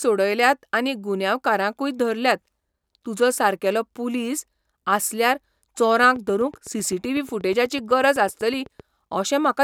सोडयल्यात आनी गुन्यांवकारांकूय धरल्यात, तुजो सारकेलो पुलीस आसल्यार चोरांक धरूंक सी.सी.टी.व्ही. फुटेजाची गरज आसतली अशें म्हाका